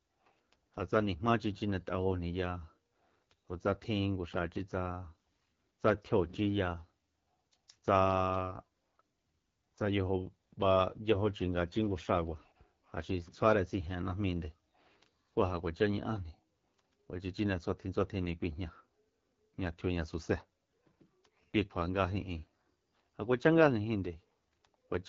tsa nijmáchi chinet'ajójniya ku tsa tjin nguxachi tsa tsa tjiochiya tsaa yajo ba tsa yajo chingachi ngu xáakua ja xi tsjuare sijen najmíinde ku ja kuacha ña'+a kuacha chine tsjuatin tsuatjinjni kui jna- jñatjiuña suse kikjua nga ijin ja kuacha ngajnijinnde kuacha